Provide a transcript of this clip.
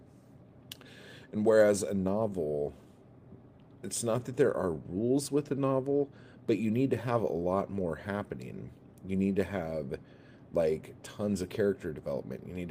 and whereas a novel it's not that there are rules with a novel but you need to have a lot more happening you need to have like tons of character development you need